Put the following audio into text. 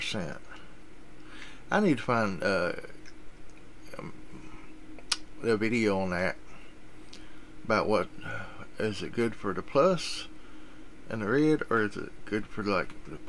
I need to find uh, a um, video on that about what is it good for the plus and the red or is it good for like the